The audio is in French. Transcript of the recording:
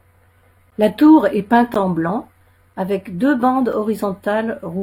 La tour est peinte en blanc avec deux bandes horizontales